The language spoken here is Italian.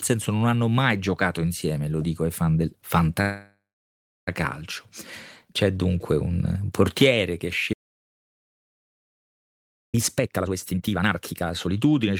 senso non hanno mai giocato insieme, lo dico ai fan del fantacalcio. C'è dunque un portiere che sceglie rispetta la sua istintiva anarchica solitudine, c'è